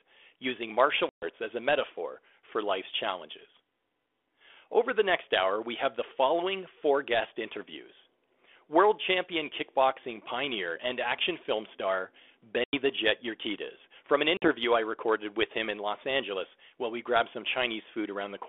using martial arts as a metaphor for life's challenges. Over the next hour, we have the following four guest interviews world champion kickboxing pioneer and action film star Benny the Jet Urquidez from an interview I recorded with him in Los Angeles while we grabbed some Chinese food around the